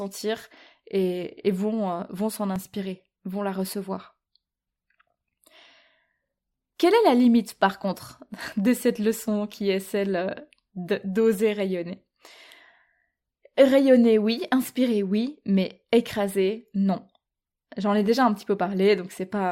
sentir et, vont euh, vont s'en inspirer, vont la recevoir. Quelle est la limite, par contre, de cette leçon qui est celle euh, d'oser rayonner Rayonner, oui, inspirer, oui, mais écraser, non. J'en ai déjà un petit peu parlé, donc c'est pas,